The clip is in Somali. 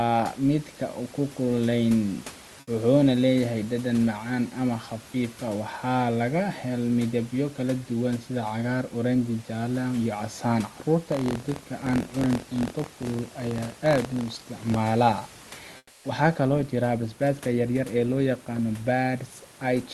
waa mid aan kululayn, wuxuuna leeyahay dhadhan macaan ama khafiif ah. Waxaa laga helaa midabyo kala duwan sida cagaar, oranjo, jaalle, iyo casaan. Carruurta iyo dadka aan cunin cunto kulul ayaa aad u isticmaala. Waxaa kaloo jira basbaaska yar-yar ee loo yaqaan bird’s eye